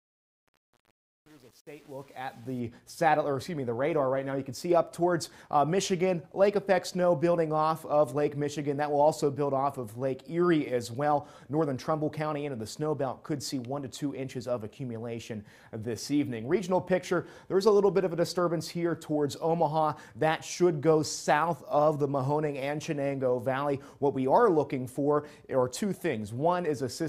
on the roadways. Here's a state look at the saddle, or excuse me, the radar right now. You can see up towards uh, Michigan, lake effect snow building off of Lake Michigan. That will also build off of Lake Erie as well. Northern Trumbull County into the snow belt could see one to two inches of accumulation this evening. Regional picture, there's a little bit of a disturbance here here towards Omaha. That should go south of the Mahoning and Shenango Valley. What we are looking for are two things. One is a